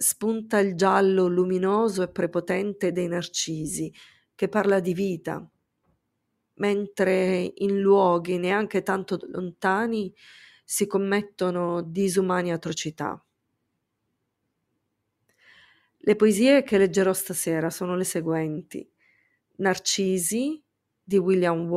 spunta il giallo luminoso e prepotente dei narcisi, che parla di vita, mentre in luoghi neanche tanto lontani si commettono disumane atrocità. Le poesie che leggerò stasera sono le seguenti. Narcisi di William